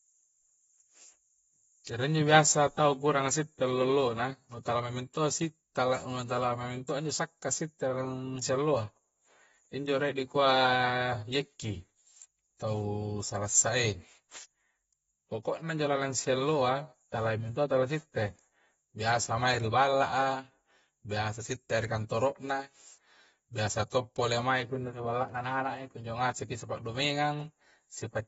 Jari injo biasa tau kurang asetta lo-allona nu tala maengmi to sitte tala ngu tala maeng nu sakka sitte rong sialloa injo re' dikua je'ki tau salassae pokoknya injo lallingsialloa tala minto tala sitte. biasa mae ri balla a, biasa sitte ri kantoro'na biasa to pole mae kunni ri balla na anak-anak e, kunjo ngasengki sipa'domengang,